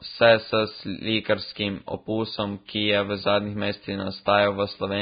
se s slikarskim opusom, ki je v zadnjih mesecih nastajal v